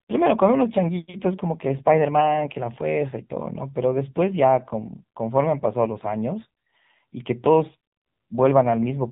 primero con unos changuitos como que Spider-Man, que la fuerza y todo, ¿no? Pero después ya, con- conforme han pasado los años y que todos vuelvan al mismo